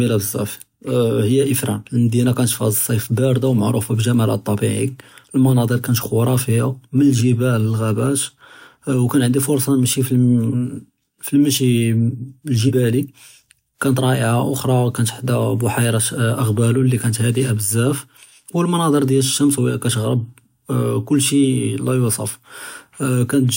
ג'מילה בזאף הי אifra אלמדינה כנשפי סיף ברדה ומע'רופה בג'מליה אלטבעי ואלמנאז'ר كانت חראפיה מן אלג'בל ללערבות ו كانت ענדי פורצה כנמשי פי אלמשי אלג'באלי كانت ראעיה אוחרה בחדא בהירה אגבלו לי كانت הדיעה בזאף ו אלמנאז'ר דיאל אלשמש והי קטגרב كانت